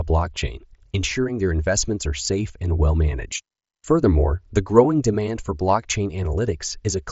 blockchain, ensuring their investments are safe and well managed. Furthermore, the growing demand for blockchain analytics is a